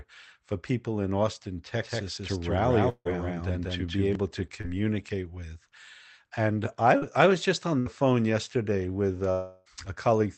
for people in Austin, Texas to rally around and to be able to communicate with. And I, I was just on the phone yesterday with a colleague,